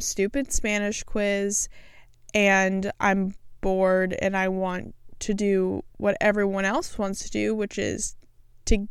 stupid Spanish quiz and I'm bored and I want to do what everyone else wants to do, which is to